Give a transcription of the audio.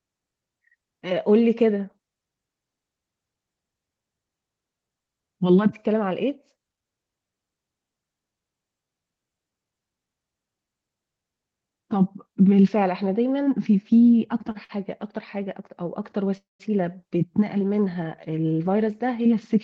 آه، قول لي كده والله بتتكلم على الايدز طب بالفعل احنا دايما في في اكتر حاجة اكتر حاجة أكتر او اكتر وسيلة بيتنقل منها الفيروس ده هي السيكشوال